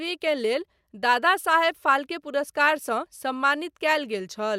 के लेल दादा साहब फाल्के पुरस्कारसँ सम्मानित कयल गेल छल।